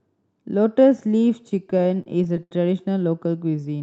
Lotus Leaf Chicken is a traditional local cuisine